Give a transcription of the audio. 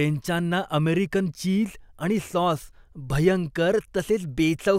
फ्रेंचांना American cheese आणि sauce भयंकर तसेच बेचवसुद्धा